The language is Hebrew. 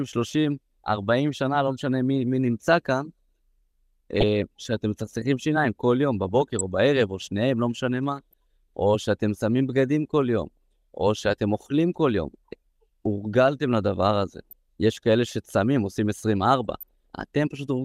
30, 40 שנה, לא משנה מי, מי נמצא כאן, אה, שאתם מצחצחים שיניים כל יום, בבוקר או בערב, או שניהם, לא משנה מה, או שאתם שמים בגדים כל יום, או שאתם אוכלים כל יום. הורגלתם לדבר הזה. יש כאלה שצמים, עושים 24. אתם פשוט